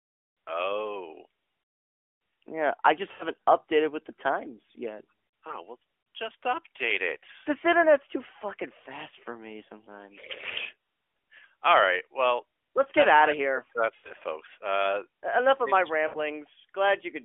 Oh. Yeah, I just haven't updated with the times yet. Oh well, just update it. This internet's too fucking fast for me sometimes. All right, well. Let's get out of here. That's it, folks. Uh, Enough of my ramblings. Glad you could